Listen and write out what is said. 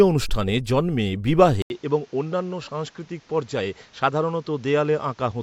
অনুষ্ঠানে, জন্মে, বিবাহে এবং অন্যান্য সাংস্কৃতিক পর্যায়ে, সাধারণত দেয়ালে আঁকা